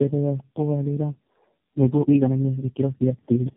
mbele ya kũarĩla nĩguo ũigananie gĩkĩro gĩa tĩri